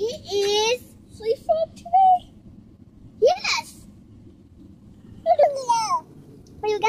It is Sweet Frog today? Yes. How do we know? Where are you